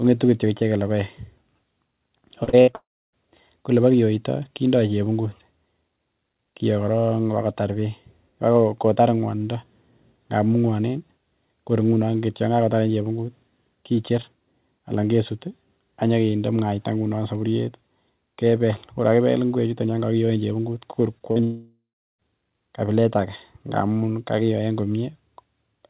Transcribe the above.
kongetu icheken logoek ko ilekiyoitoi kindoi chebungut kiyo Koron bakotar bek akotar ngwanindo ngamun ngwanen kor inginon akicher en chebungut akesut akento kende mwaita saburiet akegel ingwek Kotor kwanyin kabilet age amun kakiyo komie